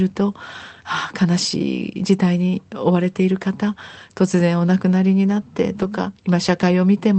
ると、はあ、悲しい事態に追われている方突然お亡くなりになってとか今社会を見て